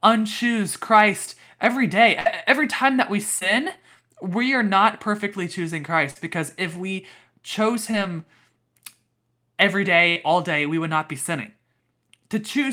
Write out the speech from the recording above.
unchoose Christ every day. every time that we sin, we are not perfectly choosing Christ because if we chose him every day, all day, we would not be sinning. To choose